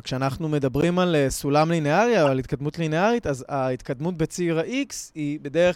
כשאנחנו מדברים על אה, סולם לינארי או על התקדמות לינארית, אז ההתקדמות בציר ה-X היא בדרך